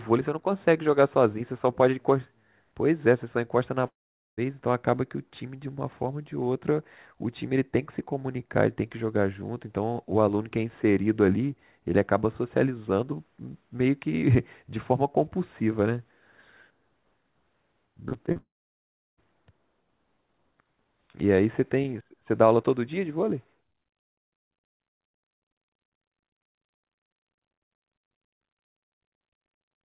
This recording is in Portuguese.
vôlei, você não consegue jogar sozinho, você só pode encostar. Pois é, você só encosta na vez, então acaba que o time, de uma forma ou de outra, o time ele tem que se comunicar, ele tem que jogar junto. Então, o aluno que é inserido ali, ele acaba socializando meio que de forma compulsiva, né? Não tem E aí você tem, você dá aula todo dia de vôlei?